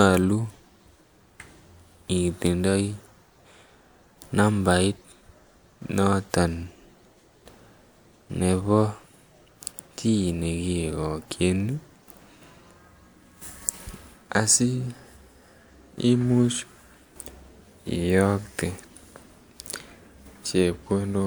nyolu itindoi nambait noton nebo chi nekiyokyin asi Imuch iyokte chepkondok